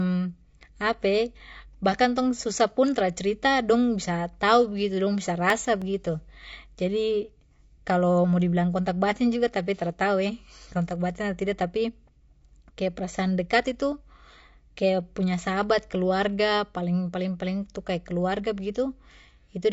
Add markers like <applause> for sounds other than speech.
macam apa <hesitation> bahkan tong susah pun tra cerita tong dong bisa tau begitu dong bisa rasa begitu jadi kalo mo di bilang kontak batin juga tapi tra tau <hesitation> kontak batin tapi tidak tau tapi kaya perasaan dekat itu kaya punya sahabat keluarga paling paling paling tuh kaya keluarga begitu itu